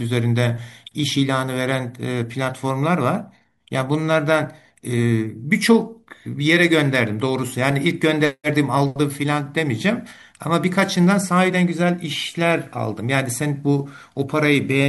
üzerinde iş ilanı veren e, platformlar var. Ya bunlardan e, birçok bir yere gönderdim doğrusu. Yani ilk gönderdim aldım filan demeyeceğim. Ama birkaçından sahiden güzel işler aldım. Yani sen bu o parayı beğenir